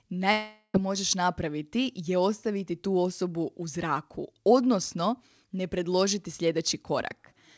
najgore možeš napraviti je ostaviti tu osobu u zraku, odnosno ne predložiti sljedeći korak.